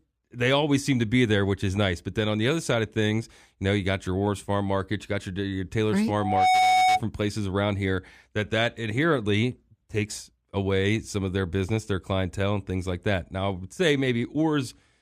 they always seem to be there, which is nice. But then on the other side of things, you know, you got your Orr's Farm Market, you got your, your Taylor's right. Farm Market, all the different places around here that that inherently takes away some of their business, their clientele, and things like that. Now, I would say maybe Orr's